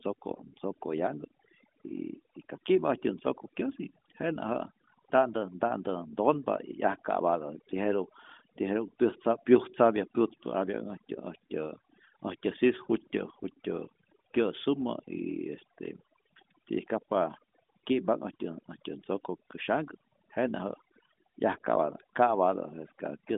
ntzoko ntzoko'yanhkä, y y ka ki'mpa äjtyä ntzokokyasi jenä jä nta'ntä nta'ntä tonpa y 'yajka'patä lijeru, lijeru pyujtza pyujtzapya pyutzpä'apya äjtyä äjtyä äjtyä sis jut'tyä jut'tyä kya'sumä' y este ti'yäjkajpa ki'mpa'k äjtyä äjtyä ntzokokäsyanhkä, jenä jä'a 'yajka'patä, ka'patä je katä